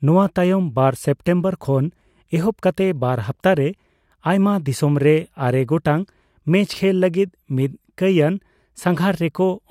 ᱱᱚᱣᱟ ᱛᱟᱭᱚᱢ ᱵᱟᱨ ᱥᱮᱯᱴᱮᱢᱵᱚᱨ ᱠᱷᱚᱱ ᱮᱦᱚᱵ ᱠᱟᱛᱮ ᱵᱟᱨ ᱦᱚᱯᱛᱟ ᱨᱮ ᱟᱭᱢᱟ ᱫᱤᱥᱚᱢ ᱨᱮ ᱟᱨᱮ ᱜᱚᱴᱟᱝ ᱢᱮᱹᱪ ᱠᱷᱮᱞ ᱞᱟᱹᱜᱤᱫ ᱢᱤᱫ ᱠᱟᱹᱤᱭᱟᱱ ᱥᱟᱸᱜᱷᱟᱨ ᱨᱮᱠᱚ